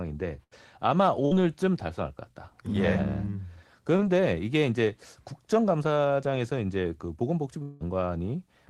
상황인데 아마 오늘쯤 달성할 것 같다. 예. 네. 음. 그런데 이게 이제 국정감사장에서 이제 그 보건복지부 장관이